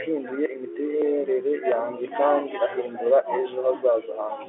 yahinduye imiterere yanjye kandi ahindura ejo hazaza hanjye